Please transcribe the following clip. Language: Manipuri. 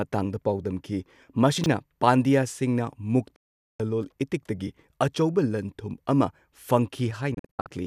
ꯃꯇꯥꯡꯗ ꯄꯥꯎꯗꯝꯈꯤ꯫ ꯃꯁꯤꯅ ꯄꯥꯟꯗ꯭ꯌꯁꯤꯡꯅ ꯃꯨꯛꯇꯒꯤ ꯂꯂꯣꯜ ꯏꯇꯤꯛꯇꯒꯤ ꯑꯆꯧꯕ ꯂꯟ ꯊꯨꯝ ꯑꯃ ꯐꯪꯈꯤ ꯍꯥꯏꯅ ꯇꯥꯛꯂꯤ꯫